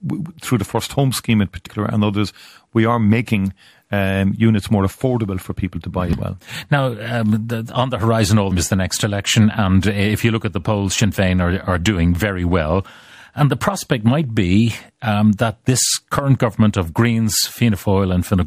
we, through the first home scheme in particular and others, we are making. Um, units more affordable for people to buy mm. well. Now, um, the, on the horizon all is the next election, and if you look at the polls, Sinn Féin are, are doing very well. And the prospect might be um, that this current government of Greens, Fianna Fáil, and Fine